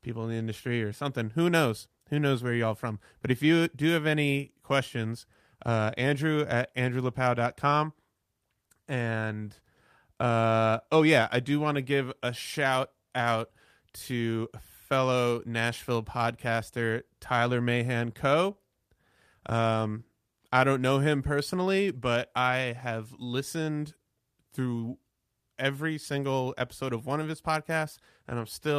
people in the industry or something. Who knows? Who knows where y'all from? But if you do have any questions, uh, Andrew at andrewlapow.com. And uh, oh, yeah, I do want to give a shout out to fellow Nashville podcaster Tyler Mahan Coe. Um, I don't know him personally, but I have listened through every single episode of one of his podcasts, and I'm still